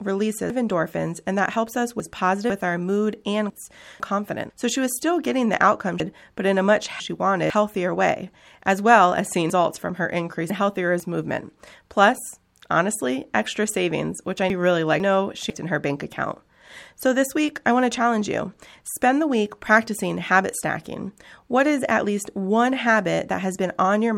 releases positive endorphins, and that helps us with our mood and confidence. So she was still getting the outcome she wanted, but in a much healthier way, as well as seeing healthier results from her increased movement. Plus, honestly, extra savings, which I know she really liked in her bank account. So, this week, I want to challenge you. Spend the week practicing habit stacking. What is at least one habit that has been on your